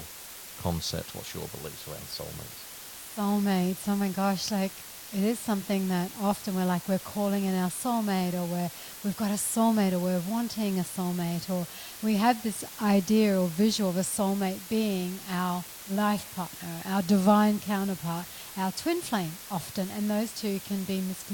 concept? What's your beliefs around soulmates? Soulmates. Oh my gosh, like it is something that often we're like, we're calling in our soulmate, or we're, we've got a soulmate, or we're wanting a soulmate, or we have this idea or visual of a soulmate being our life partner, our divine counterpart, our twin flame, often, and those two can be